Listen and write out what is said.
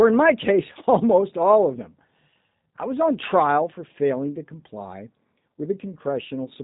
in my case, almost all of them. I was on trial for failing to comply with a congressional